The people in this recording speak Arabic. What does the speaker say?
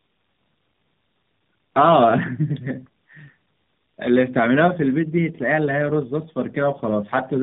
اه اللي بتعملوها في البيت دي تلاقيها اللي هي رز اصفر كده وخلاص حتى